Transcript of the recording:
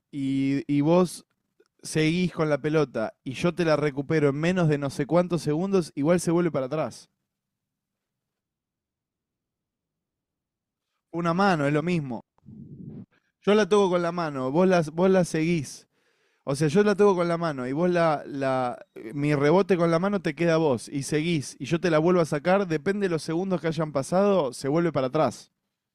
y, y vos seguís con la pelota y yo te la recupero en menos de no sé cuántos segundos, igual se vuelve para atrás. Una mano es lo mismo. Yo la toco con la mano, vos la, vos la seguís. O sea, yo la toco con la mano y vos la, la. Mi rebote con la mano te queda a vos y seguís y yo te la vuelvo a sacar, depende de los segundos que hayan pasado, se vuelve para atrás.